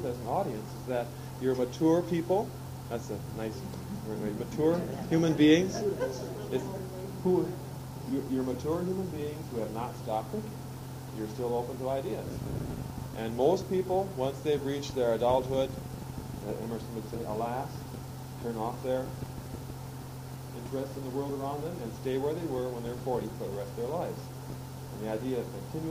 as an audience is that you're mature people. That's a nice, mature human beings. It's who you're mature human beings who have not stopped it. You're still open to ideas. And most people, once they've reached their adulthood, uh, Emerson would say, alas, turn off their interest in the world around them and stay where they were when they were 40 for the rest of their lives. And the idea of continually